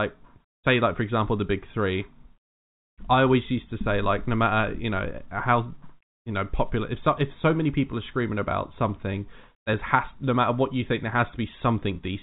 like say, like for example, the big three. I always used to say, like, no matter you know how you know popular, if so, if so many people are screaming about something, there's has no matter what you think, there has to be something decent